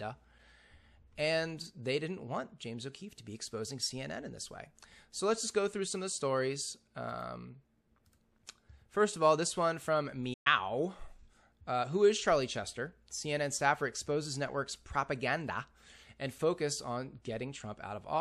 And they didn't want James O'Keefe to be exposing CNN in this way. So let's just go through some of the stories. Um, First of all, this one from MEAWW. Uh, who is Charlie Chester? CNN staffer exposes network's propaganda and focus on getting Trump out of